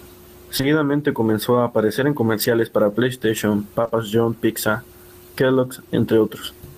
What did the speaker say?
Seguidamente, comenzó a aparecer en comerciales para PlayStation, Papa John's Pizza, Kellogg's, entre otros.